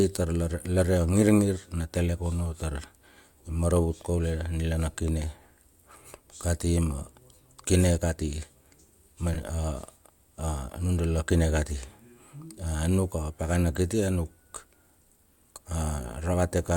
tar la re a ngir ngir na telek ono tar imaravut kove nila na kine kati ma kine kati ma a a nundala kine kati. Anuk a pakana kiti anuk a aravate